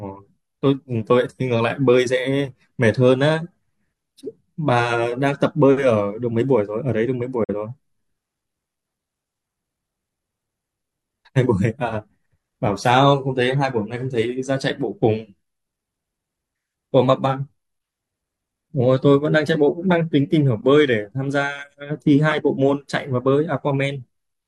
Ủa, tôi ừ, tôi lại thì ngược lại bơi sẽ mệt hơn á. Bà đang tập bơi ở được mấy buổi rồi? Ở đấy được mấy buổi rồi? Hai buổi à? Bảo sao không thấy hai buổi hôm nay không thấy ra chạy bộ cùng? Ủa mà bạn, Ủa, tôi vẫn đang chạy bộ cũng đang tính tìm hiểu bơi để tham gia thi hai bộ môn chạy và bơi Aquaman.